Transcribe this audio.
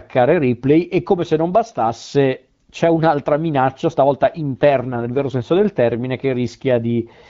attaccare Ripley e come se non bastasse c'è un'altra minaccia, stavolta interna nel vero senso del termine, che rischia di